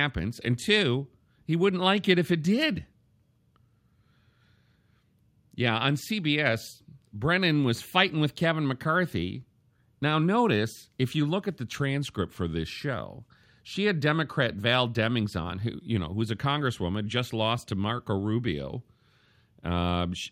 happens. And two, he wouldn't like it if it did. Yeah, on CBS, Brennan was fighting with Kevin McCarthy. Now, notice if you look at the transcript for this show, she had Democrat Val Demings on, who, you know, who's a congresswoman, just lost to Marco Rubio um, she,